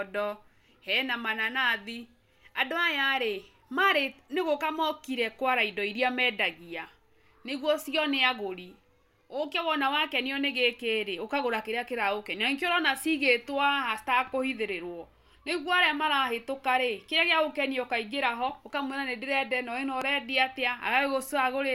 hena mananathi, andũ aya rĩ, marĩ nĩgũka mokire kwara indo iria mendagia, nĩguo cione agũri, ũke wona wakenio nĩ gĩkĩ rĩ, ũkagũra kĩrĩa kĩragũkenia, nanĩkĩo ũrona cigĩtwo haha citakũhithĩrĩrwo, nĩguo arĩa marahĩtũka rĩ, kĩrĩa gĩa gũkenia ũkaingĩra ho, ũkawĩra nĩndĩrenda ĩno, ĩno ũrendia atĩa, agagũcagũrĩra,